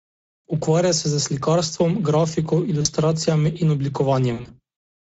Ukvarja se s slikarstvom, grafiko, ilustracijami in oblikovanjem.